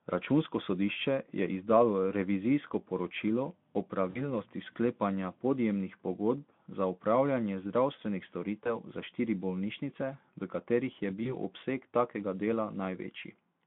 Računsko sodišče je izdalo revizijsko poročilo o pravilnosti sklepanja podjemnih pogodb za opravljanje zdravstvenih storitev za štiri bolnišnice, v katerih je obseg takega dela največji.